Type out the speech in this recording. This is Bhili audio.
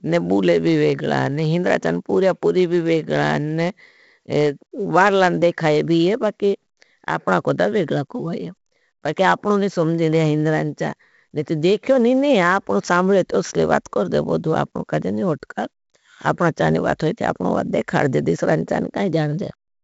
न बूले भी वेगला न हिंदरा चान पूर्या पूरी भी वेगला न वारला न देखाये भी ये। अपना को ताँब वेगला कूबाये। पर क्या अपनों नहीं समझे रहे हैं हिंदरा चान। नहीं तो देख्यो नहीं नहीं, आपनों सांबले तो असले बात कर जे बदू, आपनों काजे नहीं होटकाल, अपना चाननी बात होई थे, अपनों वाद देखार जे, दिसरा नहीं चान, काई जान जे।